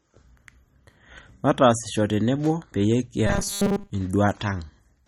Mataasisho tenebo peyie kiasu induat aang'